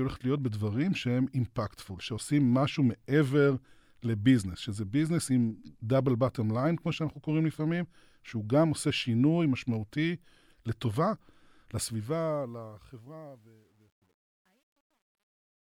הולכת להיות בדברים שהם אימפקטפול, שעושים משהו מעבר לביזנס, שזה ביזנס עם דאבל בטם ליין, כמו שאנחנו קוראים לפעמים, שהוא גם עושה שינוי משמעותי לטובה, לסביבה, לחברה ו- וכולי. האם היית אומר שהיה